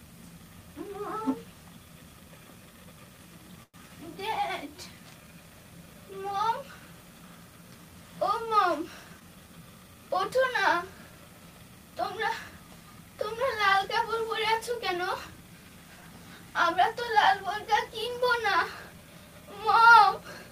আমরা তো লাল বোরকা কিনবো না মম